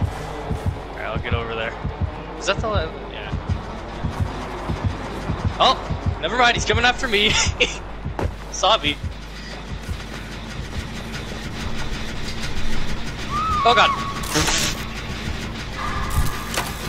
Alright, I'll get over there. Is that the... Yeah. Oh! Never mind, he's coming after me! Saw Oh god.